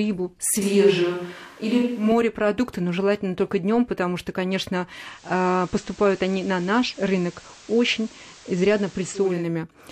рыбу свежую или морепродукты, но желательно только днем, потому что, конечно, а, поступают они на наш рынок очень изрядно присоленными.